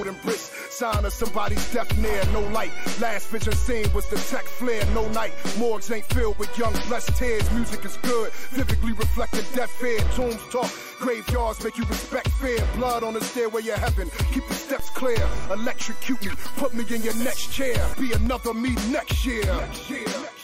and brisk, sign of somebody's death near. No light, last vision seen was the tech flare. No night, morgues ain't filled with young blessed tears. Music is good, vividly reflecting death fear. Tombs talk, graveyards make you respect fear. Blood on the stairway of heaven. Keep steps clear. Electrocute me, put me in your next chair. Be another me next year. Next year, next